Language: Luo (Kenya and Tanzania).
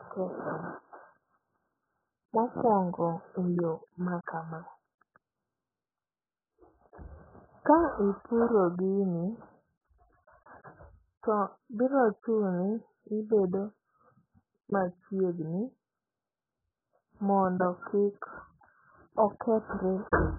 okethre. Mokuongo eyo makama, ka ipuro gini to biro chuni ibedo machiegni mondo kik okethre e